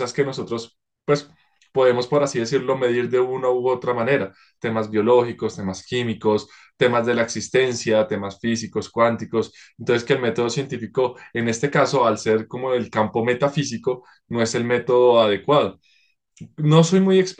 que nosotros pues podemos, por así decirlo, medir de una u otra manera, temas biológicos, temas químicos, temas de la existencia, temas físicos, cuánticos entonces, que el método científico, en este caso, al ser como el campo metafísico, no es el método adecuado. No soy muy